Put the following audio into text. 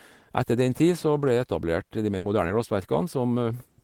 Etter den tid så ble det etablert de mer moderne glassverkene, som